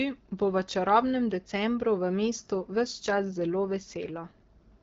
bo v čarobnem decembru v mestu ves čas zelo veselo.